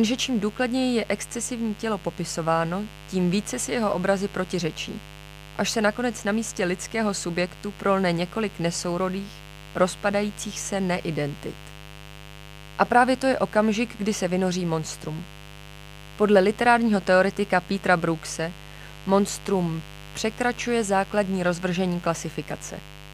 Jenže čím důkladněji je excesivní tělo popisováno, tím více si jeho obrazy protiřečí, až se nakonec na místě lidského subjektu prolne několik nesourodých, rozpadajících se neidentit. A právě to je okamžik, kdy se vynoří monstrum. Podle literárního teoretika Petra Brookse monstrum překračuje základní rozvržení klasifikace.